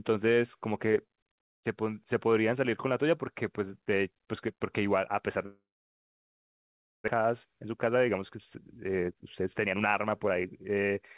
Entonces, como que se, pon- se podrían salir con la tuya porque, pues, de, pues que, porque igual, a pesar atacadas en su casa, digamos que usted- eh, ustedes tenían un arma por ahí eh,